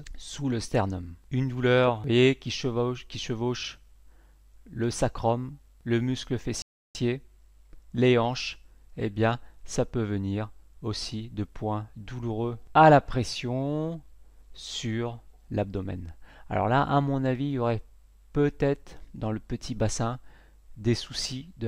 sous le sternum. Une douleur, qui chevauche, qui chevauche le sacrum, le muscle fessier, les hanches, eh bien, ça peut venir aussi de points douloureux à la pression sur l'abdomen. Alors là, à mon avis, il y aurait peut-être dans le petit bassin des soucis de